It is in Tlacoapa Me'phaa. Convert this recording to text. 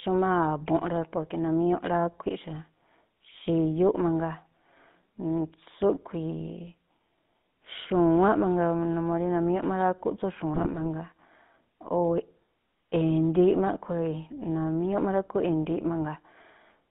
xú má a̱bu̱nꞌ rá, porke namíñúꞌ rákhuíꞌ xa rá, xi̱yúꞌ mangaa. tsúꞌkhui̱ xu̱wáánꞌ mangaa, numuu rí namíñúꞌ má rákhúꞌ tsú xu̱wáánꞌ mangaa, o̱ e̱ndi̱iꞌ má a̱ꞌkhui̱. Namíñúꞌ má rákhúꞌ e̱ndi̱iꞌ mangaa.